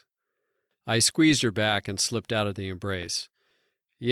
I squeezed her back and slipped out of the embrace.